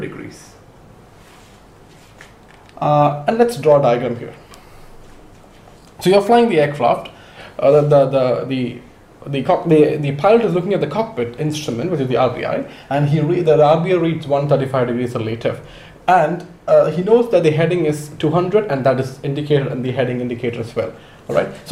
degrees. Uh, and let's draw a diagram here. So you're flying the aircraft. Uh, the, the, the, the, the, the, pilot is looking at the cockpit instrument, which is the RBI, and he re- the RBI reads 135 degrees relative. And uh, he knows that the heading is 200, and that is indicated in the heading indicator as well. All right. So